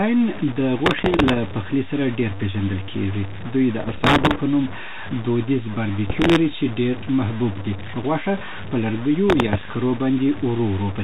د غوښې له پخلي سره ډېر پېژندل کېږي. دوی د آسادو په نوم دودیز باربیکیو لري چې ډېر محبوب دی. غوښه په لرګیو یا سکرو باندې ورو ورو